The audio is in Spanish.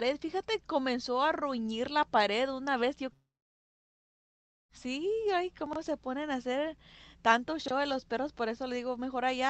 fíjate, comenzó a ruñir la pared una vez, yo Sí, ay, cómo se ponen a hacer tanto show de los perros, por eso le digo mejor allá